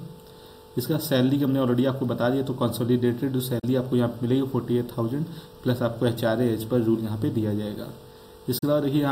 इसका सैलरी हमने ऑलरेडी आपको बता दिया तो कंसोलिडेटेड जो सैलरी आपको यहाँ मिलेगी फोर्टी एट थाउजेंड प्लस आपको H R as per rule यहाँ पर दिया जाएगा इसके अलावा देखिए यहाँ